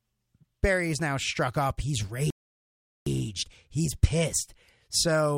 Barry is now struck up. He's raged. He's pissed. So